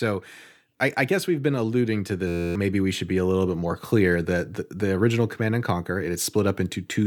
So I, I, guess we've been alluding to this, maybe we should be a little bit more clear that the, the original Command and Conquer it is split up into two